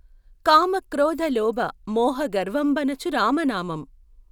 కామక్రోధలోభ మోహగర్వంబణచు రామనామం